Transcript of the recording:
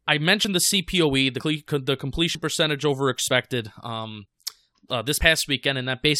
I mentioned the CPOE, the cle- the completion percentage over expected. Um, uh, this past weekend, and that